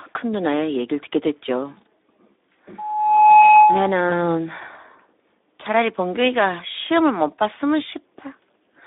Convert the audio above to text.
큰 누나의 얘기를 듣게 됐죠. 내는 차라리 범규이가 시험을 못 봤으면 싶다.